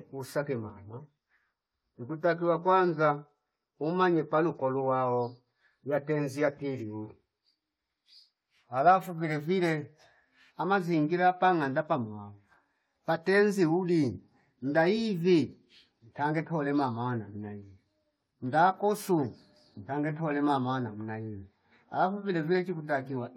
usake mama ukutakiwa kwanza umanye palu kolu wao yatenzi yatiriu alafu vile vile ama zingira panganda pamwao patenzi uli ndaivi ntange tole ma mwana mnai ndakosu ntange ntole mamwa namna hii alafu vile chiku takiwa